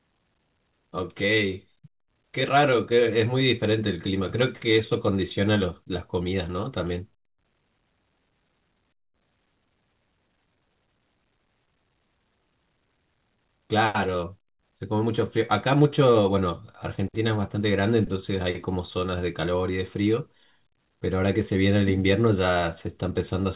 Ok, qué raro, que es muy diferente el clima. Creo que eso condiciona los, las comidas, ¿no? También. Claro, se come mucho frío. Acá mucho, bueno, Argentina es bastante grande, entonces hay como zonas de calor y de frío, pero ahora que se viene el invierno ya se está empezando a